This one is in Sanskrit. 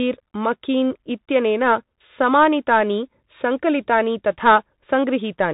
मकीन् इत्यनेन समानीतानि, सङ्कलितानि तथा सङ्गृहीतानि।